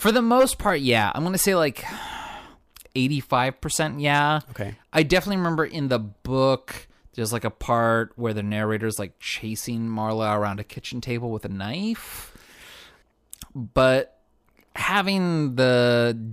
For the most part, yeah. I'm gonna say like eighty five percent, yeah. Okay. I definitely remember in the book there's like a part where the narrator's like chasing Marla around a kitchen table with a knife. But having the